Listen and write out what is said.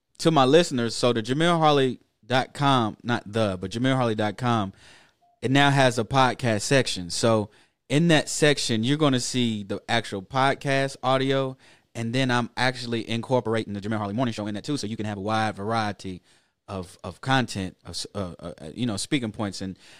to my listeners, so the JamilleHarley.com, not the, but JamilleHarley.com, it now has a podcast section. So in that section, you're going to see the actual podcast audio. And then I'm actually incorporating the Jamille Harley Morning Show in that too, so you can have a wide variety of of content, of uh, uh, uh, you know, speaking points. And